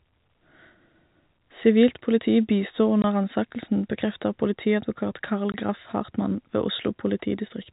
Sivilt politi bisto under ransakelsen, bekrefter politiadvokat Carl Graff Hartmann ved Oslo politidistrikt.